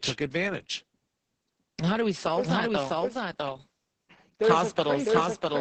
took advantage. How do we solve there's, that though? Hospitals.